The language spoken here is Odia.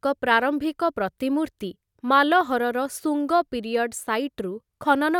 ଏକ ପ୍ରାରମ୍ଭିକ ପ୍ରତିମୂର୍ତ୍ତି ମାଲହରର ଶୁଙ୍ଗ ପିରିୟଡ୍ ସାଇଟ୍‌ରୁ ଖନନ